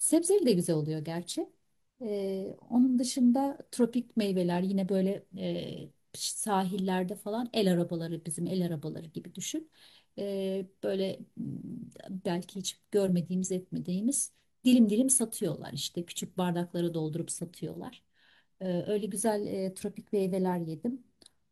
Sebzeli de güzel oluyor gerçi. E, onun dışında tropik meyveler yine böyle e, sahillerde falan el arabaları bizim el arabaları gibi düşün. E, böyle m, belki hiç görmediğimiz etmediğimiz dilim dilim satıyorlar işte küçük bardaklara doldurup satıyorlar. E, öyle güzel e, tropik meyveler yedim.